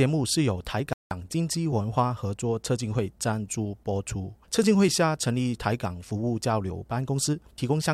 目是由台港经济文化合作策进会赞助播出。策进会下成立台港服务交流办公司，提供香